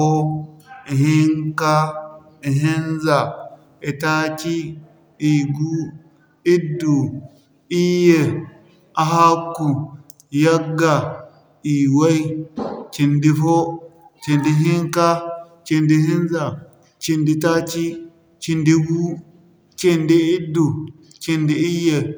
ihinka, ihinza, itaaci, igu, iddu, iyye, ahakku, yagga, iway, cindi-fo, cindi-hinka, cindi-hinza, cindi-taaci, cindi-gu, cindi-iddu, cindi-iyye,